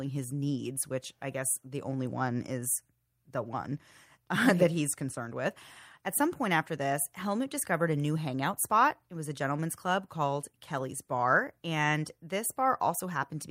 his needs, which I guess the only one is the one uh, right. that he's concerned with. At some point after this, Helmut discovered a new hangout spot. It was a gentleman's club called Kelly's Bar, and this bar also happened to